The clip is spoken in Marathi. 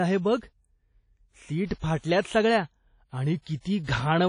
आहे बघ. सीट फाटल्यात सगळ्या आणि किती घाण